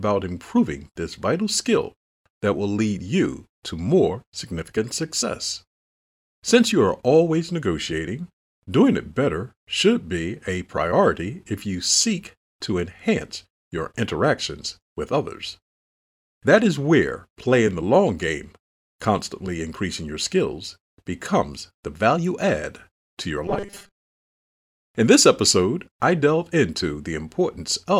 about improving this vital skill that will lead you to more significant success. Since you are always negotiating, doing it better should be a priority if you seek to enhance your interactions with others. That is where playing the long game, constantly increasing your skills, becomes the value add to your life. In this episode, I delve into the importance